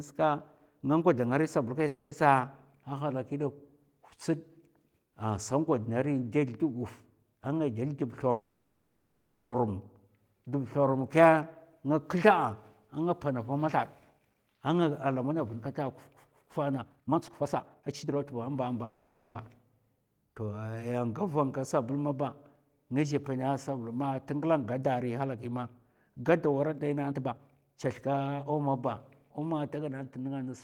nga ngwad nga ri sabl kai tsa. A halaki dok hu'tsèd a sa ngwad rin dlèz dab wuf a nga dlèz dab thorum dab thorum kè nga kla'a a nga pana va mathak a nga lamana vin kata kufkufkufa na man tsukufa sa a chi drdda daw da tva mba mba ayan ga van ka va a sabl maba ngazhè pèna sabl ma ta nglan gada ri ma gada wara daina tba chèth ka omo ba omo ata ghada nènga ngas